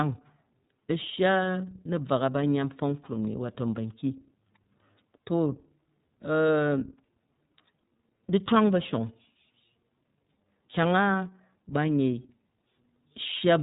a̱ shya na̱bvwak ba yya npfong nkru m ni, wato nbanki to an du̱twang ba̱shong, kyang a, ba n yei shuga